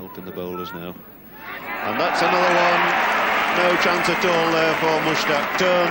helping the bowlers now. And that's another one. No chance at all there for Mushtaq. Turned,